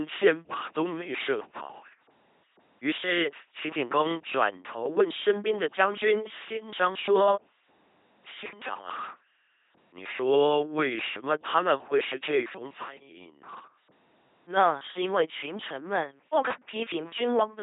箭靶都没射到哎。于是齐景公转头问身边的将军贤章说：“贤章啊，你说为什么他们会是这种反应呢？”那是因为群臣们不敢批评君王的